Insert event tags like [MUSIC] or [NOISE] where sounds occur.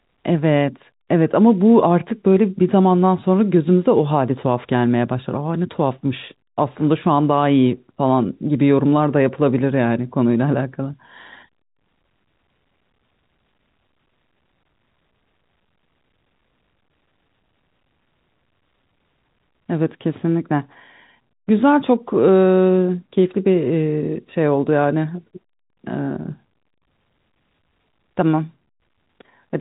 Evet, evet ama bu artık böyle bir zamandan sonra gözümüze o hali tuhaf gelmeye başlar. Aa ne tuhafmış. Aslında şu an daha iyi falan gibi yorumlar da yapılabilir yani konuyla [LAUGHS] alakalı. Evet kesinlikle. Güzel çok e, keyifli bir e, şey oldu yani. E, tamam. Hadi